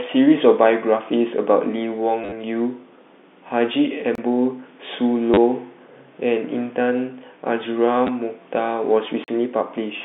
series of biographies about Lee Wung Yew Haji Ambo Sooloh and Intan Azura Mokhtar was recently published